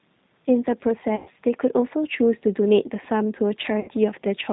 in the process they could also choose to donate the sum to A charity of their